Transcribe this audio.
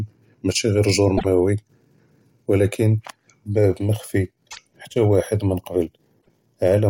מאשי גור ג’רם סמאוי, ולקין בעד מחפי חתא ואחד מן קבל. לעאלם